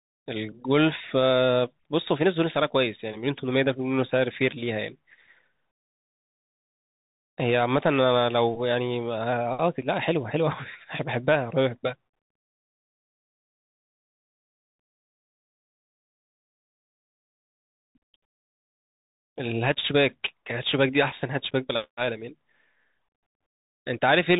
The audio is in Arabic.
الجولف آه، بصوا في ناس بتقول سعرها كويس يعني مليون تمنمية ده بيقولوا إنه سعر فير ليها يعني هي عامة أنا لو يعني أه آه، لا حلوة حلوة أوي. بحبها عربية بحبها الهاتش باك الهاتش باك دي أحسن هاتش باك في العالم يعني انت عارف ايه